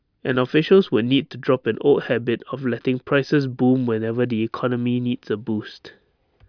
and officials would need to drop an old habit of letting prices boom whenever the economy needs A boost